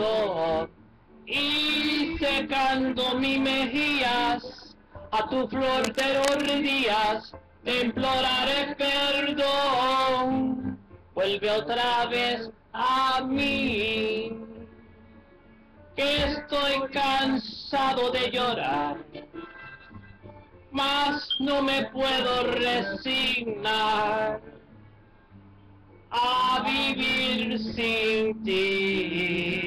razón y secando mis mejillas a tu flor de rodillas te imploraré perdón vuelve otra vez a mí que estoy cansado de llorar mas no me puedo resignar a vivir sin ti